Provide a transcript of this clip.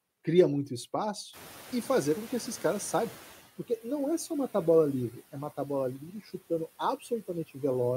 cria muito espaço e fazer com que esses caras saibam. Porque não é só matar bola livre, é matar bola livre chutando absolutamente veloz,